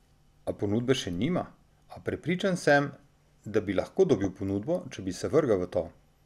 A ponudbe še nima: "A prepričan sem, da bi lahko dobil ponudbo, če bi se vrgel v to.